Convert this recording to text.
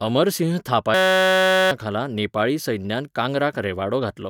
अमरसिंह थापाच्या फुडारपणाखाला नेपाळी सैन्यान कांगराक रेवाडो घातलो.